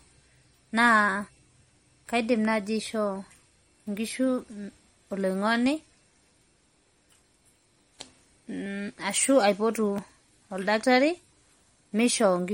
naa kaidim nai aishoo nkishu oloing'oni, ashu aipotu oldakitari meishoo